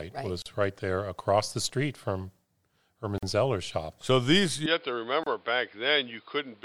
right. was right there across the street from Herman Zeller's shop. So these, you have to remember back then, you couldn't